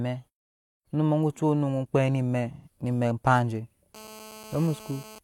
onumsoɔ kuci we onum ke kpei ne me nemee pahje inmusuku